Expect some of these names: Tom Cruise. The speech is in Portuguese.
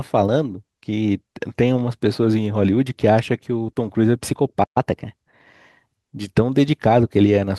falando que tem umas pessoas em Hollywood que acham que o Tom Cruise é psicopata, cara. De tão dedicado que ele é nas